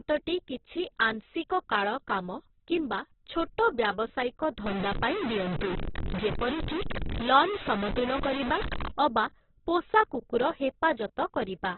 କିଛି ଆଂଶିକ କାଳ କାମ କିମ୍ବା ଛୋଟ ବ୍ୟାବସାୟିକ ଧନ୍ଦା ପାଇଁ ଦିଅନ୍ତୁ, ଯେପରିକି ଲନ୍ ସମତୁଲ କରିବା ଅବା ପୋଷାକୁକୁର ହେପାଜତ କରିବା ।